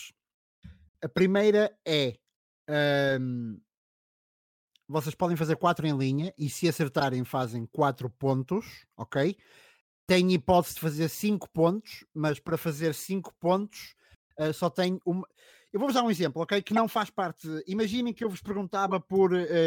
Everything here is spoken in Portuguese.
A primeira é. Um, vocês podem fazer quatro em linha e se acertarem fazem quatro pontos, ok? Tem hipótese de fazer cinco pontos, mas para fazer cinco pontos eh, só tem uma. Eu vou-vos dar um exemplo, ok? Que não faz parte. Imaginem que eu vos perguntava por uh,